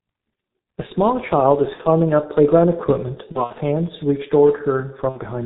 A small child is climbing up playground equipment while hands reach toward her from behind